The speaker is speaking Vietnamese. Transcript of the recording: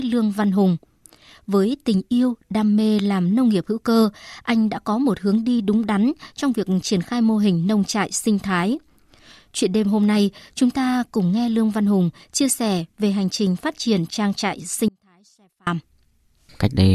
Lương Văn Hùng. Với tình yêu, đam mê làm nông nghiệp hữu cơ, anh đã có một hướng đi đúng đắn trong việc triển khai mô hình nông trại sinh thái. Chuyện đêm hôm nay, chúng ta cùng nghe Lương Văn Hùng chia sẻ về hành trình phát triển trang trại sinh farm. Cách đây